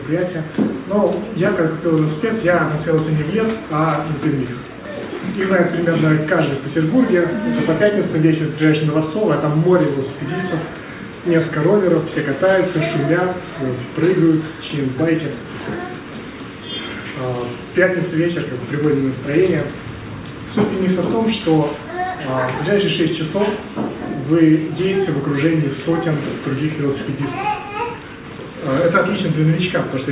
мероприятия. Но я, как э, спец, я нацелился не в лес, а в Пермикс. Их знает примерно каждый в Петербурге. Это по пятницам вечер приезжаешь на Дворцово, а там море велосипедистов, несколько роверов, все катаются, шумят, прыгают, чинят байки. А, Пятница вечер, как бы, приводит настроение. Суть Пермикса в том, что а, в ближайшие 6 часов вы едете в окружении сотен других велосипедистов. Э, это отлично для новичка, потому что